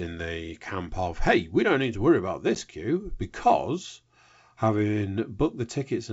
in the camp of, hey, we don't need to worry about this queue because having booked the tickets